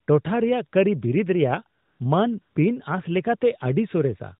ᱴᱚᱴᱷᱟ ᱨᱮᱭᱟᱜ ᱠᱟᱹᱨᱤᱵᱤᱨᱤᱫ ᱨᱮᱭᱟᱜ ᱢᱟᱱ ᱵᱤᱱᱼᱟᱸᱥ ᱞᱮᱠᱟᱛᱮ ᱟᱹᱰᱤ ᱥᱚᱨᱮᱥᱟ ᱾